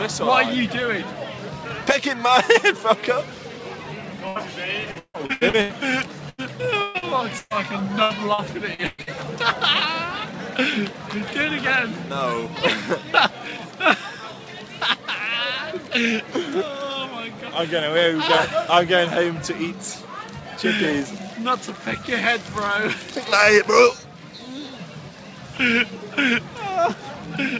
what like? are you doing? Picking my head, fucker. What are we doing? oh, it's like a knob laughing at you. Do it again. No. oh my god. I'm going away. I'm going home to eat chickies. Not to pick your head, bro. Pick my head, bro. Get